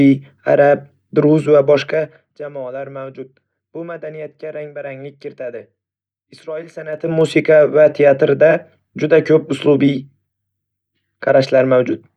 arab, druz va boshqa jamoalar mavjud, bu madaniyatga rang-baranglik kiritadi. Isroil san'ati, musiqa va teatrida juda ko'p uslubiy qarashlar mavjud,